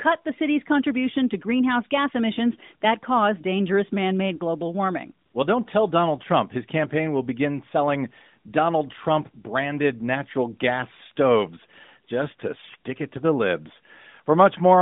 cut the city's contribution to greenhouse gas emissions that cause dangerous man made global warming. Well, don't tell Donald Trump. His campaign will begin selling Donald Trump branded natural gas stoves just to stick it to the libs. For much more